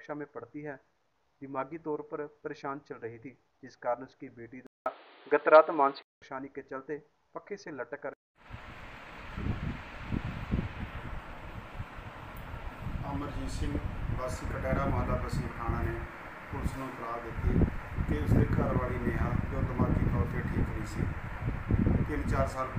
कक्षा में पढ़ती है दिमागी तौर पर परेशान चल रही थी जिस कारण उसकी बेटी द्वारा गत रात मानसिक परेशानी के चलते पखे से लटक कर अमरजीत सिंह वासी कटहरा माता बसी खाना ने पुलिस को सलाह दी कि उसके घरवाली नेहा जो दिमागी तौर पर ठीक नहीं सी तीन चार साल